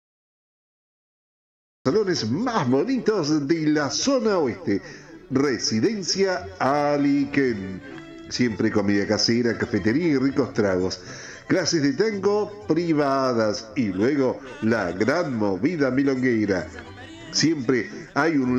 salones más bonitos de la zona oeste. Residencia Aliquen. Siempre comida casera, cafetería y ricos tragos. Clases de tango privadas y luego la gran movida milongueira. Siempre hay un